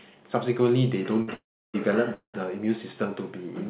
subsequently they don't develop the immune system to be